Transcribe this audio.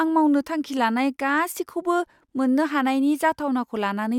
आं मावनो थांखि लानाय गासिखौबो मोन्नो हानायनि जाथावनाखौ लानानै